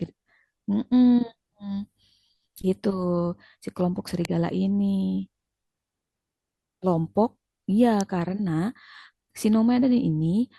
segera. Gitu, si kelompok serigala ini. Kelompok, iya karena Si nomaden ini